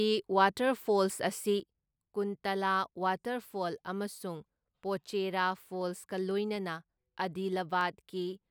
waterfalls ꯑꯁꯤ Kuntala waterfall ꯑꯃꯁꯨꯡ ꯄꯣꯆꯦꯔꯥ ꯐꯣꯜꯁꯀ ꯂꯣꯏꯅꯅ ꯑꯗꯤꯂꯥꯕꯥꯗꯀꯤ